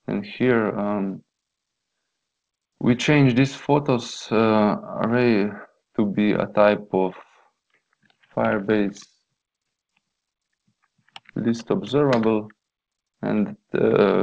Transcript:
and here um, we change this photos uh, array to be a type of Firebase list observable and the